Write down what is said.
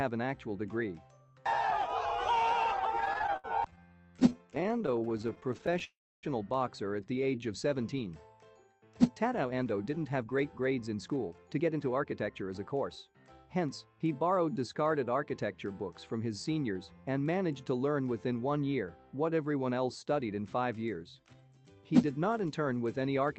have an actual degree, Ando was a professional boxer at the age of 17. Tadao Ando didn't have great grades in school to get into architecture as a course. Hence, he borrowed discarded architecture books from his seniors and managed to learn within one year what everyone else studied in five years. He did not intern with any